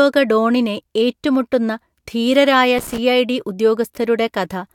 ഡോണിനെ ഏറ്റുമുട്ടുന്ന ധീരരായ സിഐഡി ഉദ്യോഗസ്ഥരുടെ കഥ